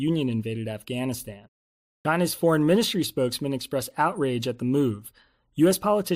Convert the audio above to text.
Union invaded Afghanistan. China's foreign ministry spokesman expressed outrage at the move. U.S. politicians